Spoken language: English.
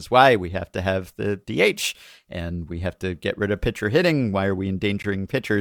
is why we have to have the DH and we have to get rid of pitcher hitting. Why are we endangering pitchers?